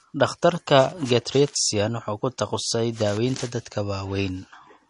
Dhakhtarka geriatrician wuxuu ku takhasusay daaweynta dadka waaweyn.